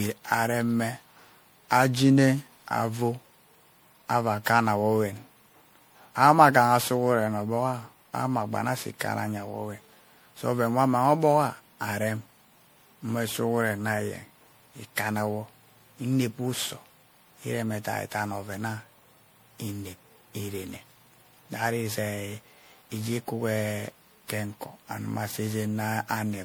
Ifiegbu-areme ajene avuu ava kanna awowen, Awo-magha sugurehen oghogha, Awo-ma gbane asea ikanna anye awowon so oven weah a mangha arem nweah suguren dai eayen ikanna wo inep-wa usõ irem edaidai ovengha inep earene sari isai, ijie kwu-ghe ke-nko anmma sea-zain dai ano